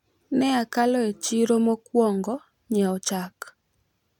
ne akalo e chiro mokwongo nyiewo chak